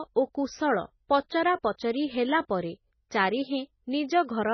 ଓ କୁଶଳ ପଚରା ପଚରି ହେଲା ପରେ, ଚାରିହେଁ ନିଜ